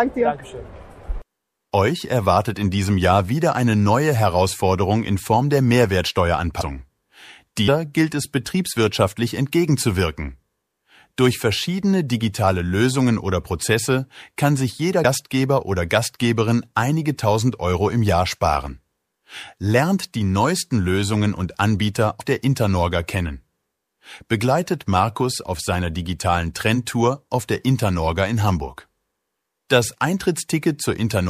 Dank dir. Dankeschön. Euch erwartet in diesem Jahr wieder eine neue Herausforderung in Form der Mehrwertsteueranpassung. Dieser gilt es betriebswirtschaftlich entgegenzuwirken. Durch verschiedene digitale Lösungen oder Prozesse kann sich jeder Gastgeber oder Gastgeberin einige tausend Euro im Jahr sparen. Lernt die neuesten Lösungen und Anbieter der Internorga kennen. Begleitet Markus auf seiner digitalen Trendtour auf der Internorga in Hamburg. Das Eintrittsticket zur